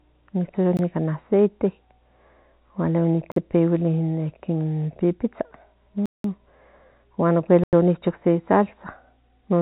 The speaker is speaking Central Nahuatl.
nica nin aseite guan tetepili in. pipitsa guan acuel nintchi se salsa